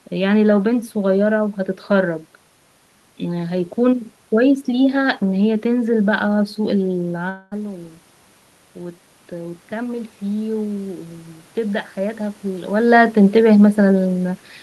يعني لو بنت صغيرة وهتتخرج آه، هيكون كويس ليها إن هي تنزل بقى سوق العمل وت... وتكمل فيه و- وتبدأ حياتها في ال... ولا تنتبه مثلا